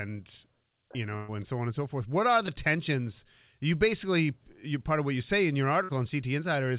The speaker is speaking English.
and you know and so on and so forth what are the tensions you basically you part of what you say in your article on CT Insider is